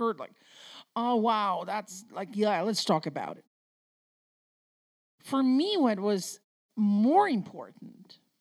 Like, oh wow, that's like yeah, let's talk about it. For me, what was more important